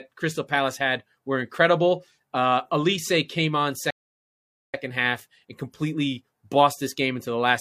Crystal Palace had were incredible. Uh, Olise came on second half and completely bossed this game into the last